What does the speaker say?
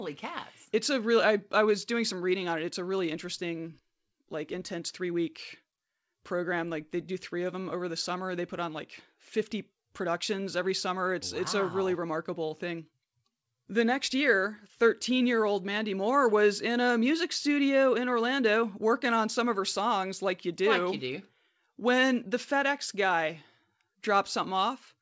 cats! It's a really. I I was doing some reading on it. It's a really interesting, like intense three week program. Like they do three of them over the summer. They put on like fifty productions every summer. It's wow. it's a really remarkable thing. The next year, 13 year old Mandy Moore was in a music studio in Orlando working on some of her songs, like you do. Like you do. When the FedEx guy dropped something off